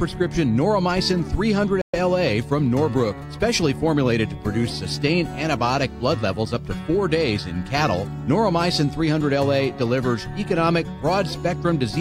prescription Noromycin 300 LA from Norbrook, specially formulated to produce sustained antibiotic blood levels up to four days in cattle. Noromycin 300 LA delivers economic, broad spectrum disease